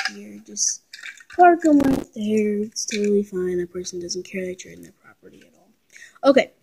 here, just park them right there. It's totally fine. That person doesn't care that you're in their property at all. Okay.